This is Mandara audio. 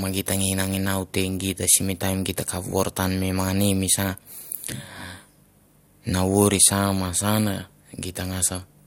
me git nginanginau te git sim taim i takap voratan mi mani misa na voir sa ma sa an, git tangas